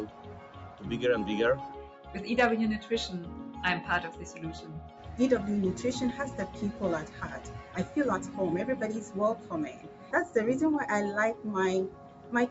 to bigger and bigger. With EW Nutrition, I'm part of the solution. EW Nutrition has the people at heart. I feel at home. Everybody's welcoming. That's the reason why I like my my